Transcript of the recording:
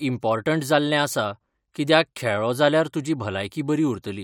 Important जाल्लें आसा कित्याक खेळ्ळो जाल्यार तुजी भलायकी बरी उरतली.